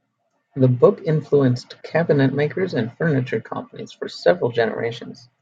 The book influenced cabinet makers and furniture companies for several generations.